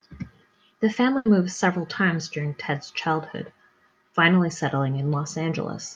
The family moved several times during Ted's childhood, finally settling in Los Angeles.